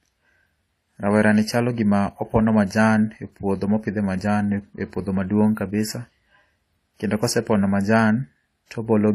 Rawera ni chalo gima opono majan e puodho mopidhe majan, e puodho maduong' kabisa, kendo kosepono majan tobologi